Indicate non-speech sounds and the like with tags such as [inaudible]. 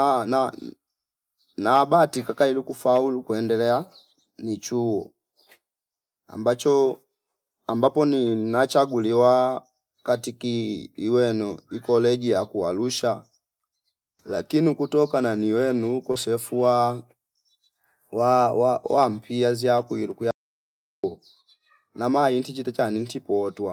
na- nabatika kaili kufaulu kuendelea ni chuo ambacho ambapo ni nachaguliwa katiki iweno ikolegi ya ku Arushalakini kutokana na niwenu ukosefu wa- wa- wampia zi akwiru kuyasumungu chuo namai inti [unintelligible]